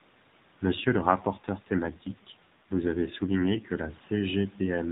Monsieur le rapporteur thématique, vous avez souligné que la CGPME